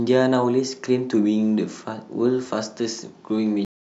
India now lays claim to being the fat world's fastest growing major economy